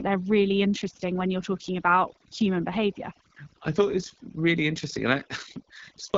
they're really interesting when you're talking about human behavior. I thought it was really interesting, and I, despite